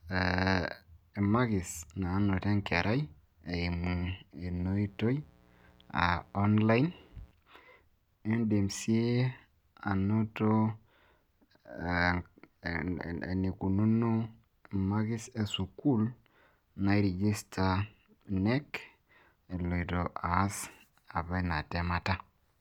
ee makis naanoto enkerai eimu ina oitoi aa online, idim sii anoto, enikununo imakis esukuul.ni register knec eloito aas ina temeta.